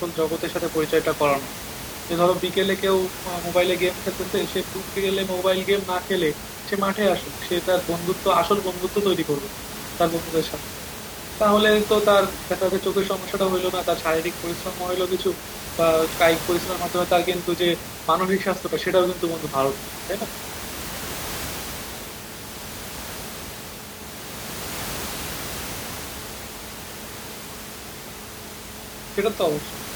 আসল জগতের সাথে পরিচয়টা করানো যে ধরো বিকেলে কেউ মোবাইলে গেম খেলতেছে সে বিকেলে মোবাইল গেম না খেলে সে মাঠে আসুক সে তার বন্ধুত্ব আসল বন্ধুত্ব তৈরি করবে তার বন্ধুদের সাথে তাহলে তো তার দেখা যাচ্ছে চোখের সমস্যাটা হইলো না তার শারীরিক পরিশ্রম হইলো কিছু বা কায়িক পরিশ্রমের মাধ্যমে তার কিন্তু যে মানসিক স্বাস্থ্যটা সেটাও কিন্তু বন্ধু ভালো থাকবে, তাই না সেটা তো অবশ্যই